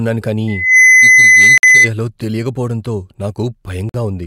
కానీ ఇప్పుడు ఏం చేయాలో తెలియక పోవడంతో నాకు భయంగా ఉంది.